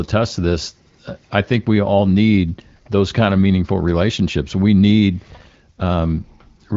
attest to this. I think we all need those kind of meaningful relationships. We need um,